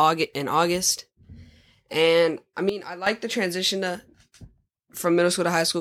in August, and I mean I like the transition to from middle school to high school